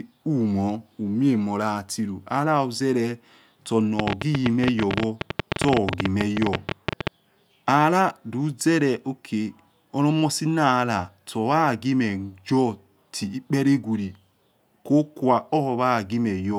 umoor umiemo lalulu halaluzelo anor khimeyowor sukhimeyor alaluzele okay ono omosi nahala suyakhimeyo tiu ukpϵlϵ ϵkwilli kokua oyaklumeyo